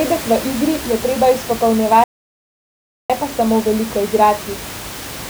napredek v igri je treba izpopolnjevati ne pa samo veliko igrati!